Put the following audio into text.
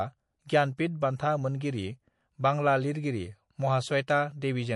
ज्ञानपीठ बान्था मोनगिरि बांला लिरगिरि महाश्वेता देवीजों